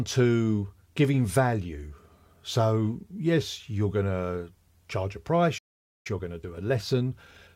to giving value. So, yes, you're going to charge a price, you're going to do a lesson,